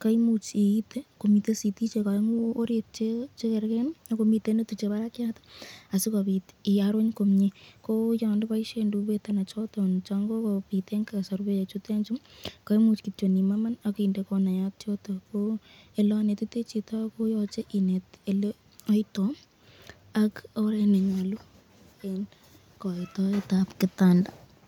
,koterter ortinwek che imuch